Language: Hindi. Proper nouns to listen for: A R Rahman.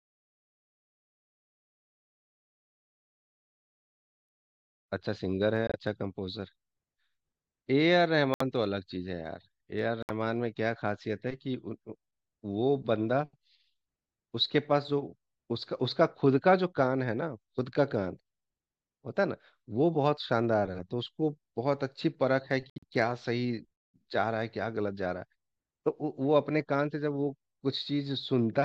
अच्छा सिंगर है अच्छा कंपोजर ए आर रहमान तो अलग चीज है यार ए आर रहमान में क्या खासियत है कि उ, उ- वो बंदा उसके पास जो उसका उसका खुद का जो कान है ना खुद का कान होता है ना वो बहुत शानदार है तो उसको बहुत अच्छी परख है कि क्या सही जा रहा है क्या गलत जा रहा है तो वो वो अपने कान से जब वो कुछ चीज सुनता